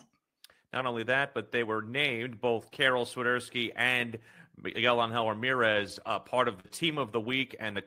Not only that, but they were named both Karol Swiderski and Miguel Angel Ramirez uh, part of the team of the week and the